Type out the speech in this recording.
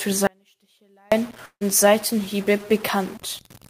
für seine und Seitenhiebe bekannt.